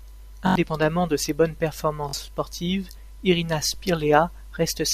Indépendamment de ses bonnes performances sportives, Irina Spîrlea reste